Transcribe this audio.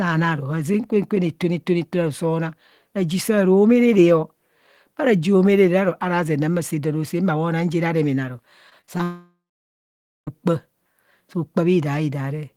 naa ru hazeng kwen oru itune itune itune soo nang raji saa ro merereo, bha raji ho merere aru haa zeng nang ma saa don a saa ma bhonang je ra remene aru saara okpaa, soo okpaa bhi daida